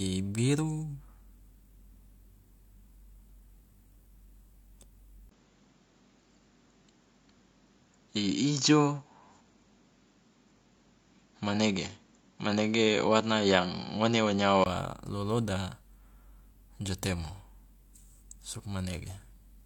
biru, i ijo, manege, manege warna yang ngone wo nyawa loloda jo temo, sugmanege.